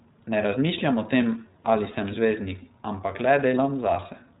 Ne razmišljam o tem, ali sem zvezdnik, ampak le delam zase.